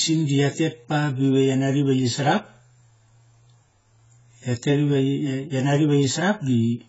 ising di yatet pa ba ya anri ve yi sarap, yatet ive yi, ya yanari ve yi sarap di yi,